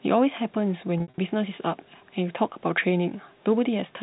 it always happens when business is up and you talk about training nobody has time